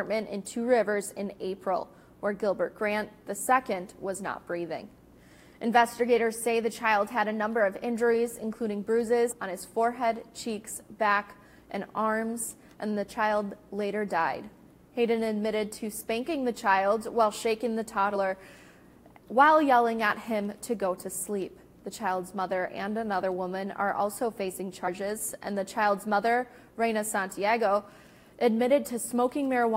in Two Rivers in April where Gilbert Grant II was not breathing. Investigators say the child had a number of injuries, including bruises on his forehead, cheeks, back, and arms, and the child later died. Hayden admitted to spanking the child while shaking the toddler while yelling at him to go to sleep. The child's mother and another woman are also facing charges, and the child's mother, Reina Santiago, admitted to smoking